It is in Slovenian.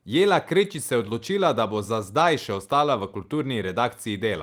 Jela Krečič se je odločila, da bo za zdaj še ostala v Kulturni redakciji Dela!